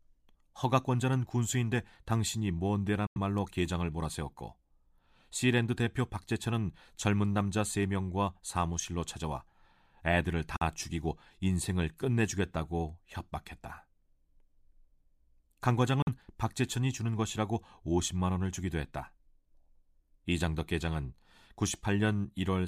허가권자는 군수인데 당신이 뭔데라는 말로 계장을 몰아세웠고 시랜드 대표 박재천은 젊은 남자 3명과 사무실로 찾아와 애들을 다 죽이고 인생을 끝내주겠다고 협박했다. 강 과장은 박재천이 주는 것이라고 50만 원을 주기도 했다. 이장덕 계장은 98년 1월